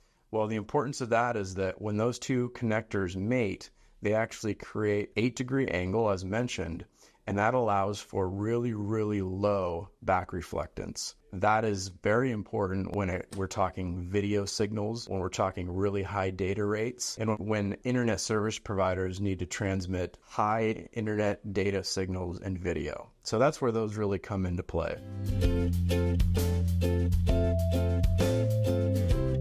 Well, the importance of that is that when those two connectors mate, they actually create eight degree angle, as mentioned, and that allows for really, really low back reflectance. That is very important when it, we're talking video signals, when we're talking really high data rates, and when internet service providers need to transmit high internet data signals and video. So that's where those really come into play.